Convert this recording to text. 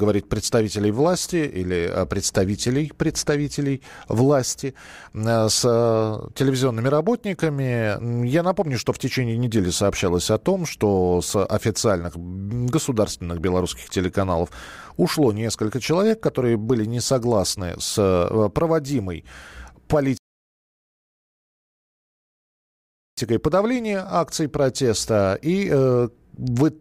говорить, представителей власти или э, представителей представителей власти э, с телевизионными работниками. Я напомню, что в течение недели сообщалось о том, что с официальных государственных белорусских телеканалов ушло несколько человек, которые были не согласны с проводимой политикой подавления акций протеста и в